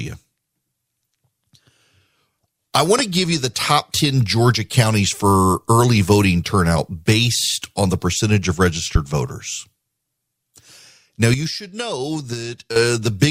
you. I want to give you the top 10 Georgia counties for early voting turnout based on the percentage of registered voters. Now, you should know that uh, the